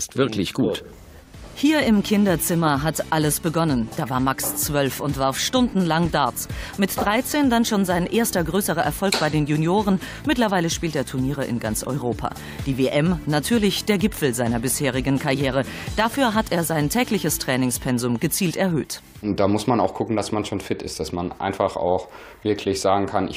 ist wirklich gut. Hier im Kinderzimmer hat alles begonnen. Da war Max zwölf und warf stundenlang Darts. Mit 13 dann schon sein erster größerer Erfolg bei den Junioren. Mittlerweile spielt er Turniere in ganz Europa. Die WM natürlich der Gipfel seiner bisherigen Karriere. Dafür hat er sein tägliches Trainingspensum gezielt erhöht. Und da muss man auch gucken, dass man schon fit ist, dass man einfach auch wirklich sagen kann, ich